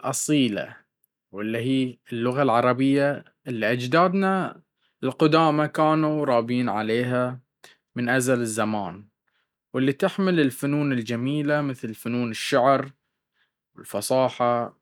الأصيلة واللي هي اللغة العربية اللي أجدادنا القدامة كانو رابين عليها من أزل الزمان واللي تحمل الفنون الجميلة مثل فنون الشعر والفصاحة